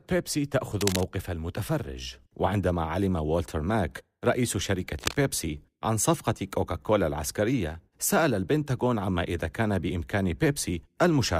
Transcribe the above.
بيبسي تاخذ موقف المتفرج وعندما علم والتر ماك رئيس شركه بيبسي عن صفقه كوكاكولا العسكريه سال البنتاغون عما اذا كان بامكان بيبسي